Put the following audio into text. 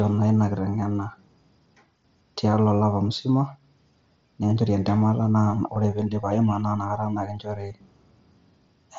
naa ina kiteng`ena tiatua olapa musima. Nikinchori entemata naa ore pee idim aima naa inakata kinchori